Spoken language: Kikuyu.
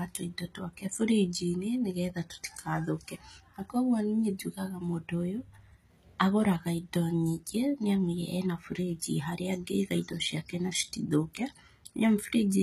tũindo twake burinji-inĩ nĩgetha tũtigathũke na kũoguo niĩ njugaga mũndũ ũyũ agũraga indo nyingĩ nĩamu ena burinji harĩa angĩiga indo ciake na citithũke nĩamu burinji